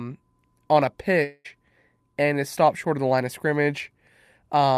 mm-hmm. on a pitch and is stopped short of the line of scrimmage. Um,